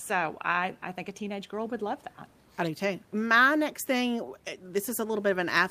So I I think a teenage girl would love that. I do too. My next thing, eh, this is a little bit of an